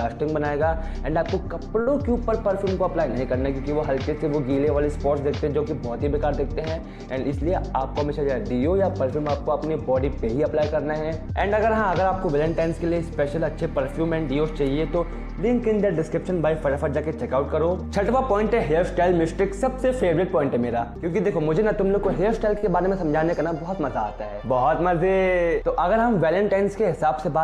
lasting बनाएगा and आपको कपड़ों के ऊपर परफ्यूम को अप्लाई नहीं करना है क्योंकि वो हल्के से वो गीले वाले स्पॉट्स देखते हैं जो कि बहुत ही बेकार देखते हैं एंड इसलिए आपको हमेशा डीओ या परफ्यूम आपको अपने बॉडी पे ही अप्लाई करना है एंड अगर हाँ अगर आपको वैलेंटाइंस के लिए स्पेशल अच्छे परफ्यूम एंड डिओ चाहिए तो link in the description by फटाफट जाके चेकआउट करो छठवा पॉइंट है हेयर स्टाइल मिस्टेक सबसे फेवरेट पॉइंट है मेरा क्योंकि देखो मुझे ना तुम लोग को हेयर स्टाइल के बारे में समझाने का ना बहुत मजा आता है बहुत मजे तो अगर हम वैलेंटाइंस के हिसाब से